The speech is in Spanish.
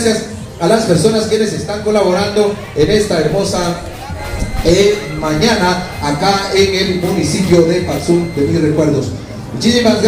gracias a las personas quienes están colaborando en esta hermosa eh, mañana acá en el municipio de Pazú, de mis recuerdos. Muchísimas